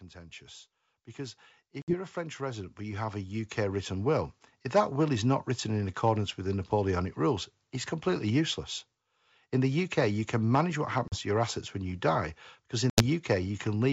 contentious because if you're a French resident but you have a UK written will, if that will is not written in accordance with the Napoleonic rules, it's completely useless. In the UK, you can manage what happens to your assets when you die, because in the UK, you can leave